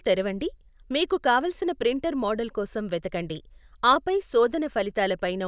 తెరవండి, మీకు కావలసిన ప్రింటర్ మోడల్ కోసం వెతకండి, ఆపై శోధన ఫలితాల పైన